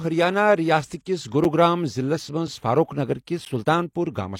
ہریانہ رِیاست كِس گوٗروٗ گر٘ام ضِلس منز ،فاروٗخ نگر كِس سٗلطان پوٗر گامس